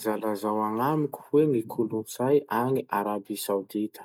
lazalazao agnamiko hoe ny kolotsay agny Arabi Saodida?